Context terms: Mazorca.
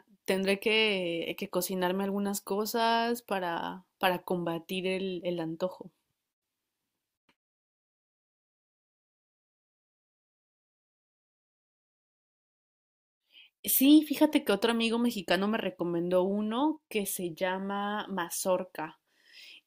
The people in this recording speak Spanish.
tendré que, que cocinarme algunas cosas para, para combatir el, el antojo. Sí, fíjate que otro amigo mexicano me recomendó uno que se llama Mazorca